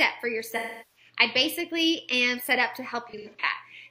for yourself. I basically am set up to help you with that.